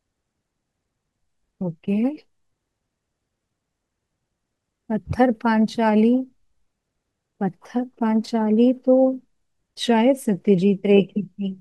okay Pather Panchali पत्थर पांचाली तो शायद सत्यजीत रे की थी